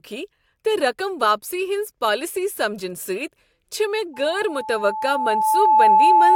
تہٕ رقم واپسی ہنٛزٕ پالیسیہٕ سمجنہٕ سۭتۍ چھ مےٚ غٲر متوقع منصوبہٕ بٔنٛدی منٛز